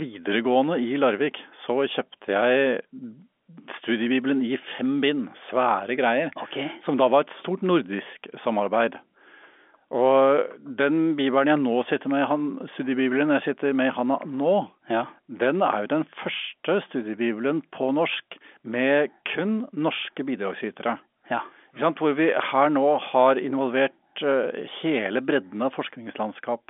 videregående i Larvik, så kjøpte jeg studiebibelen i fem bind. Svære greier. Okay. Som da var et stort nordisk samarbeid. Og den bibelen jeg nå sitter med, han, studiebibelen jeg sitter med i han nå, ja. den er jo den første studiebibelen på norsk med kun norske bidragsytere. Ja. Hvor vi her nå har involvert eh, hele bredden av forskningslandskapet